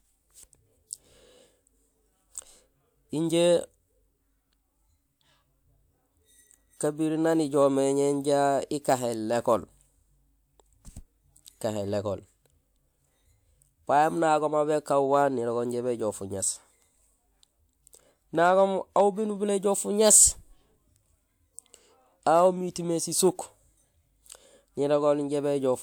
Injé kabiring nang ijoow mé jaa ikahéén l'école, payoom nagoom aw békaan wa nirégool injé bejoow fuŋéés, nagoom aw bééy nuñumé éjoow fuŋéés, aw ha miitmé sisúk, nirégool injé béjoow